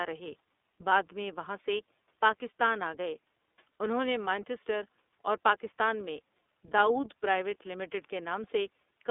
رہے بعد میں وہاں سے پاکستان آ گئے انھوں نے مانچسٹر اور پاکستان میں داؤد پرائیوٹ لمیٹڈ کے نام سے